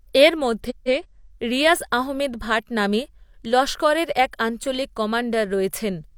এর মধ্যেরিয়াজআহমেদ ভাট নামেলস্করেরএকআঞ্চলিক কমাণ্ডার রয়েছেন